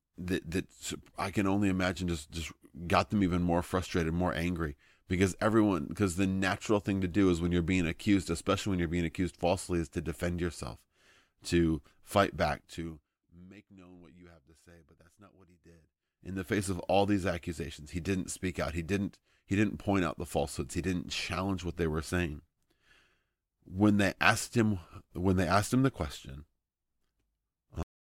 that that I can only imagine just just got them even more frustrated, more angry because everyone because the natural thing to do is when you're being accused, especially when you're being accused falsely, is to defend yourself, to fight back, to make known what you have to say, but that's not what he did. In the face of all these accusations, he didn't speak out. He didn't he didn't point out the falsehoods. He didn't challenge what they were saying. When they asked him when they asked him the question, um,